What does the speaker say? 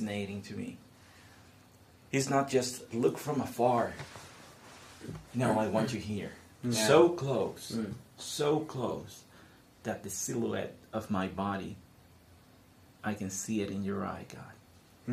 fascinating to me. He's not just look from afar. No, I want you here. Mm. So close, mm. so close that the silhouette of my body, I can see it in your eye, God.